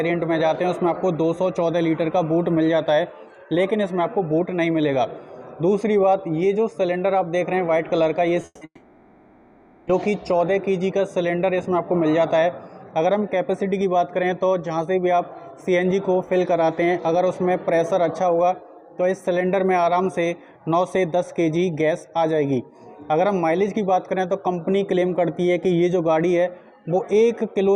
variant में जाते हैं उसमें आपको 214 लीटर का बूट मिल जाता है लेकिन इसमें आपको बूट नहीं मिलेगा दूसरी बात ये जो सिलेंडर आप देख रहे हैं वाइट कलर का ये सी जो कि चौदह के का सिलेंडर इसमें आपको मिल जाता है अगर हम कैपेसिटी की बात करें तो जहाँ से भी आप सी को फिल कराते हैं अगर उसमें प्रेशर अच्छा होगा तो इस सिलेंडर में आराम से 9 से 10 के गैस आ जाएगी अगर हम माइलेज की बात करें तो कंपनी क्लेम करती है कि ये जो गाड़ी है वो एक किलो